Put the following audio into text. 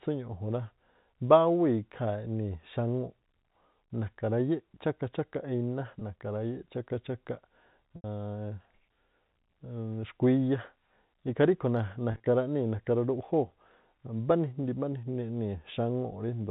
tsú ñu̱ꞌju̱n mbáwíi̱ ikhaa e̱ꞌnii̱ xáŋúu̱ꞌ na̱ka rayéꞌ cháka chakaꞌ iná na̱ka rayéꞌ cháka chakaꞌ xkuíyá ikhaa riꞌkhui̱ na̱ka̱ raꞌnii̱ na̱ka̱ raruꞌjóo̱ mbá nijndi mbá nijndi eꞌnii̱ xáŋúu̱ꞌ ríjndoo̱